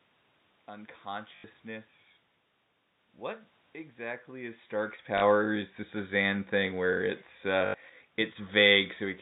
unconsciousness. What exactly is Stark's power? Is this a Zhaan thing where it's uh, it's vague, so he